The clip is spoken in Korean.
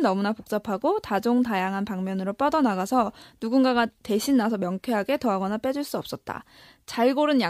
너무나 복잡하고 다종다양한 방면으로 뻗어나가서 누군가가 대신 나서 명쾌하게 더하거나 빼줄 수 없었다. 잘 고른